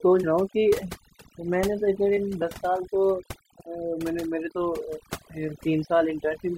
सोच रहा हूँ कि मैंने तो इतने दिन दस साल तो अ, मैंने मेरे तो अ, तीन साल इंटर्नशिप